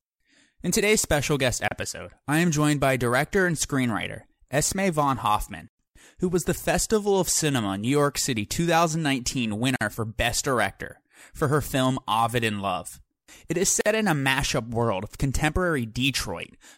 In today's special guest episode, I am joined by director and screenwriter Esme von Hoffman, who was the Festival of Cinema New York City 2019 winner for Best Director for her film Ovid in Love. It is set in a mashup world of contemporary Detroit,